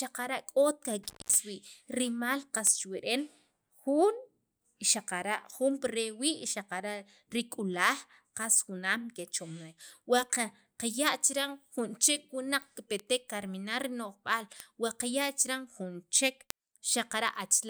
xaqara' k'ot qak'is wii' rimal qas chuwa re'en jun xaqara' jun pi rewii' xaqara' li k'ulaj qas junaam kichomnek wa qaqe kirya' chiran jun chek wunaq kipetek kirmina' rino'jb'aal wa qaya' chiran jun chek wunaq xaqara' achalal